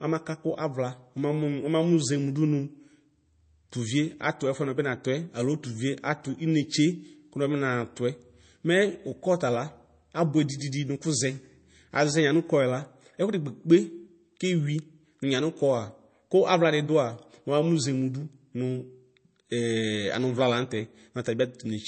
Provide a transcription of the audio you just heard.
ɔmakatʋ avla ɔmakakʋ ɔmakakʋ avla ɔmamʋ nʋ ɔmamʋ zemʋdʋ no tʋvie atʋ ɛfʋɛ kʋnɔbi natʋɛ alo tʋvie atʋ inetse kʋnɔbi natʋɛ mɛ ʋkɔ tala abʋɛ dididi nʋ kʋzɛ azɛ yanʋ ʋkɔɛ la ɛkʋ dekpekpe kewi nʋ yanʋ ʋkɔa kʋ avladi dʋa mɛ ɔmamʋ zemʋdʋ nʋ anʋvla lanʋtɛ nʋ tali netse